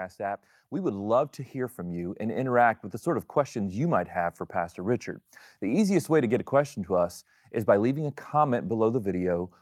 app, we would love to hear from you and interact with the sort of questions you might have for Pastor Richard. The easiest way to get a question to us is by leaving a comment below the video